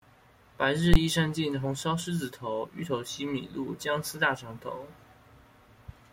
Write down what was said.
白日依山盡，紅燒獅子頭，芋頭西米露，薑絲大腸頭